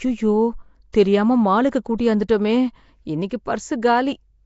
அய்யயோ தெரியாம மாலுக்கு கூட்யாந்துட்டோமே, இன்னிக்கு பர்ஸ் காலி.